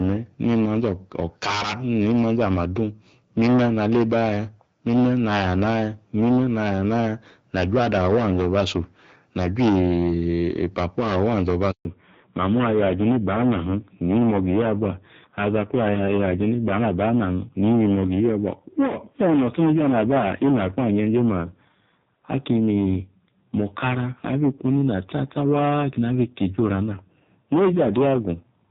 me̱me̱ ni manzi okara, neni manzi ama adung mime na leba aya na juu ada awo anzio̱ba so. na fu papa awa anzio̱ba mamaa iywaji ni ba na him ni imoga iyibua, ali aza klee iyuaji ni iyi moga iyi bua, fuo meme notsoneje ani aba ina awi njanje ma. Aki mi o̱kara abi ku nena tsatsa waa keni abi keje oru ana, Neeja adi agu